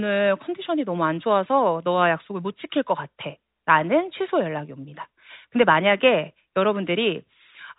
오늘 컨디션이 너무 안 좋아서 너와 약속을 못 지킬 것 같아. 라는 취소 연락이 옵니다. 근데 만약에 여러분들이